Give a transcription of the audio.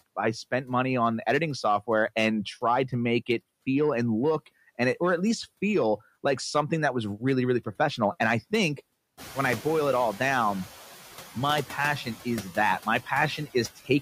I spent money on editing software and tried to make it feel and look and it, or at least feel like something that was really really professional. And I think when I boil it all down, my passion is that. My passion is taking